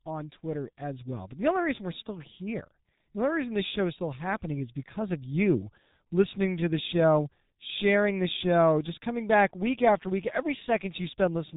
on Twitter as well. But the only reason we're still here, the only reason this show is still happening is because of you listening to the show, sharing the show, just coming back week after week. Every second you spend listening